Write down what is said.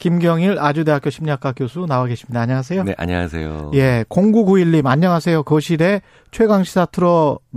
김경일 아주대학교 심리학과 교수 나와 계십니다. 안녕하세요. 네, 안녕하세요. 예, 0991님 안녕하세요. 거실에 최강시사 틀어놓고